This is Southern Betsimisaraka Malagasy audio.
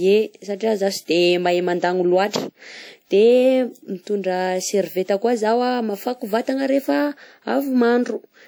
bouet satria zaho sy de mahay mandagno loatra de mitondra serviette kô zaho a, amafako vatagna refa avy mandro